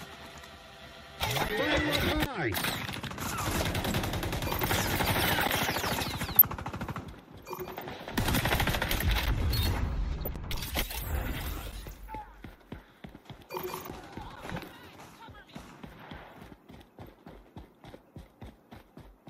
Nice.